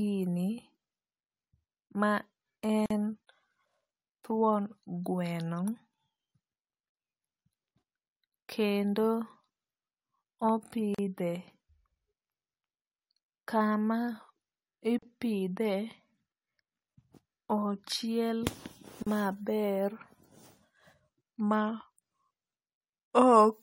gini ma en thuon gweno, kendo opidhe. Kama ipidhe ochiel maber ma ok